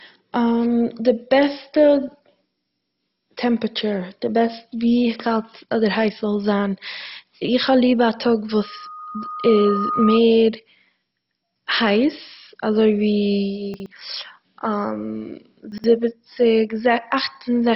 די בעסטע טעמפראטשור - די בעסט ווי איך האלט ווי הייס זאל זיין, איך האב ליב א טאג וואס איז מער הייס, אזויווי זיבעציג, זע- אכט-און-זעכציג